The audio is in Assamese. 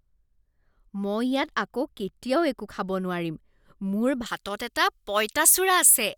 মই ইয়াত আকৌ কেতিয়াও একো খাব নোৱাৰিম, মোৰ ভাতত এটা পঁইতাচোৰা আছে।